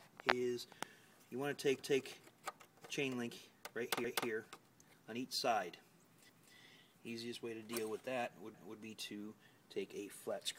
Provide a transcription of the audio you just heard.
is you want to take chain link right here on each side Easiest way to deal with that would be to take a flat